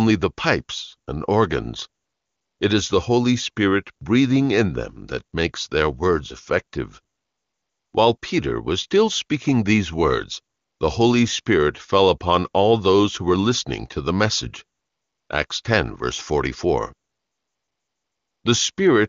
only the pipes and organs. It is the Holy Spirit breathing in them that makes their words effective. While Peter was still speaking these words, the Holy Spirit fell upon all those who were listening to the message. Acts 10, verse 44. The Spirit